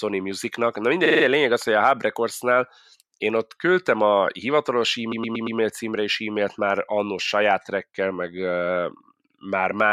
Sony Musicnak. Na minden lényeg az, hogy a Hub Recordsnál én ott küldtem a hivatalos e-mail címre és e-mailt már annó saját trekkel, meg uh, már